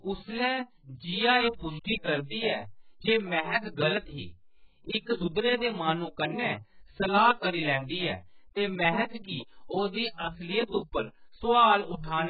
उसलै जिया, एह्‌‌ पुश्टी करदी ऐ जे महक गलत ही, इक सुधरे दे मनु कन्नै सलाह् करी लैंदी ऐ, ते महक गी ओह्‌‌‌दी असलियत उप्पर सुआल उठाने